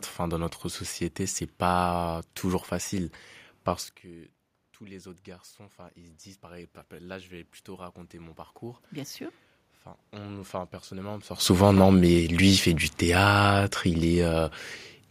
enfin, dans notre société, c'est pas toujours facile parce que tous les autres garçons, enfin, ils se disent pareil. Là, je vais plutôt raconter mon parcours. Bien sûr. Enfin, personnellement, on me sort souvent, non, mais lui, il fait du théâtre, il est, euh,